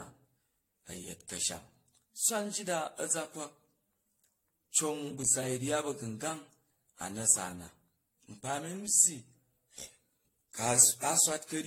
a yet kasham swat ryit a a za kwak cong ba sai ryya ba̱gungang a nasa na, nkpa mi n byyi a, a swat ka̱yyi